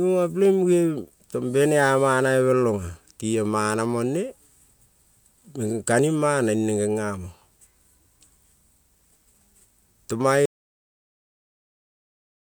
oma peleng-ing muge tong benea manave bel-ang-a tiong mana mone ning ka-ning mana ni-neng genga mong, tong mange